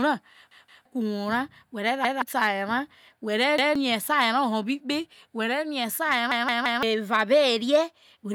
ra who re ko̱ aye rai who re rie sia aya ria oho be kpe so